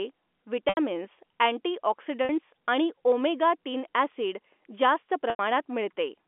Vitamins, antioxidants आणि omega तीन acid जास्त प्रमाणात मिळते.